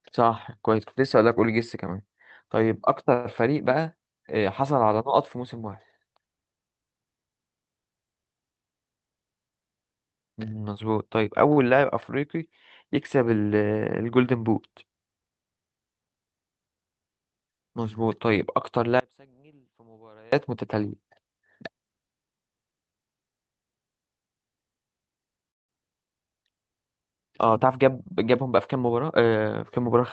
صح كويس كنت لسه هقولك قول جس كمان طيب أكتر فريق بقى آه، حصل على نقط في موسم واحد مم، مظبوط طيب أول لاعب أفريقي يكسب ال- الجولدن بوت مظبوط طيب أكتر لاعب مباريات متتالية اه تعرف جاب جابهم بقى في كام مباراة آه في كام مباراة خ-